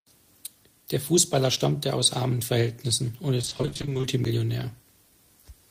Der Fußballer stammte aus armen Verhältnissen und ist heute Multimillionär.